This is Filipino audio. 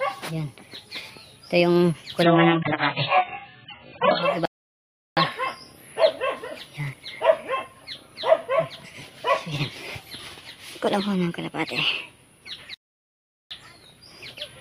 Yan ito yung kulungan ng kalapate so okay ba diba? yan so yan kulungan ng kalapate